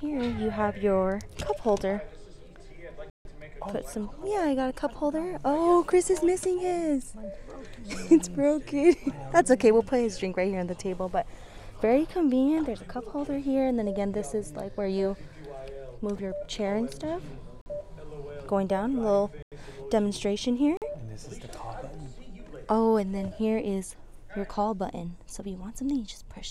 here, you have your cup holder. Put some, yeah, I got a cup holder. Oh, Chris is missing his. it's broken. That's okay. We'll put his drink right here on the table, but very convenient. There's a cup holder here. And then again, this is like where you move your chair and stuff. Going down, a little demonstration here. And this is the call button. Oh, and then here is your call button. So if you want something, you just push